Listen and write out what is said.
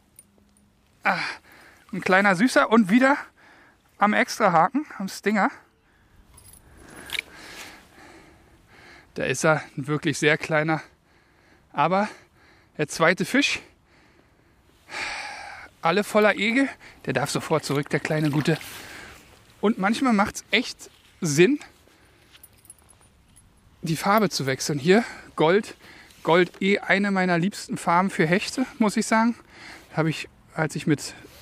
Ah, ein kleiner Süßer und wieder am Extrahaken, am Stinger. Da ist er, ein wirklich sehr kleiner. Aber der zweite Fisch, alle voller Egel, der darf sofort zurück, der kleine Gute. Und manchmal macht es echt Sinn, die Farbe zu wechseln. Hier Gold, Gold eh eine meiner liebsten Farben für Hechte, muss ich sagen. Habe ich, als ich mit